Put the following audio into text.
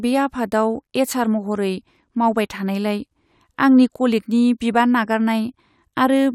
बे आफादआव एच.आर. महरै मावबाय थानायलाय आंनि क'लिगनि बिबान नागारनाय आरो